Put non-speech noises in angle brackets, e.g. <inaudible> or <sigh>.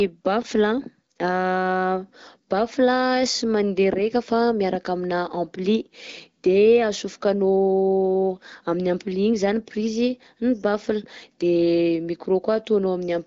baffle a, <hesitation> baffle tsy mandeha reka fa miaraka amina ampli de atsofokanao amin'ny ampli igny zany prise ny baffle de micro koà ataonao amin'ny